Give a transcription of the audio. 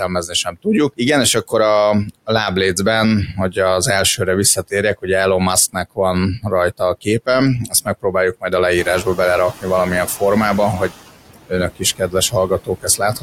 értelmezni sem tudjuk. Igen, és akkor a, láblécben, hogy az elsőre visszatérjek, hogy Elon Musknek van rajta a képe, azt megpróbáljuk majd a leírásba belerakni valamilyen formában, hogy önök is, kedves hallgatók, ezt